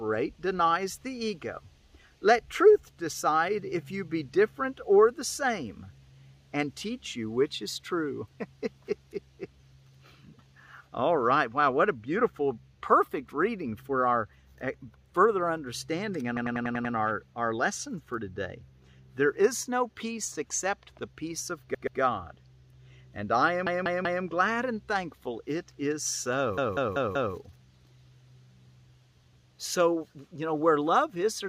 denies the ego. Let truth decide if you be different or the same, and teach you which is true. All right. Wow, what a beautiful, perfect reading for our eh, further understanding and our, our lesson for today. There is no peace except the peace of God, and I am glad and thankful it is so. So, you know, where love is, there